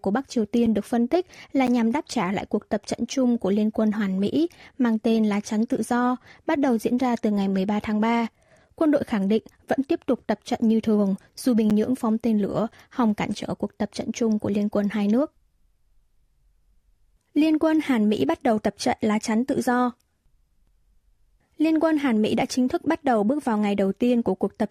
của Bắc Triều Tiên được phân tích là nhằm đáp trả lại cuộc tập trận chung của Liên quân Hoàn Mỹ mang tên lá chắn tự do, bắt đầu diễn ra từ ngày 13 tháng 3. Quân đội khẳng định vẫn tiếp tục tập trận như thường, dù Bình Nhưỡng phóng tên lửa, hòng cản trở cuộc tập trận chung của Liên quân hai nước liên quân Hàn Mỹ bắt đầu tập trận lá chắn tự do. Liên quân Hàn Mỹ đã chính thức bắt đầu bước vào ngày đầu tiên của cuộc tập